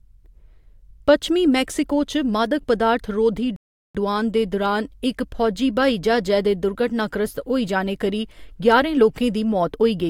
पच्छमी मेक्सिको च मादक पदार्थ रोधी डुआन दे दुरान इक फौजी ब्हाई ज्हाजै दे दुर्घटनाग्रस्त होई जाने करी ञारें लोकें दी मौत होई